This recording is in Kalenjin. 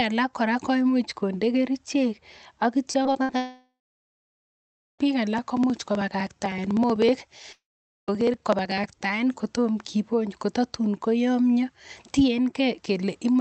alak kora ko imuuch kode kerichek akityo kopakakta biik alak ko muuch kopakaktaen mopek koker kopakaktaen kotom kipony ko tatun koyomyo tiengei kele